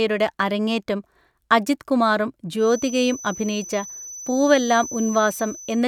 നായരുടെ അരങ്ങേറ്റം അജിത് കുമാറും ജ്യോതികയും അഭിനയിച്ച പൂവെല്ലാം ഉൻ വാസം എന്ന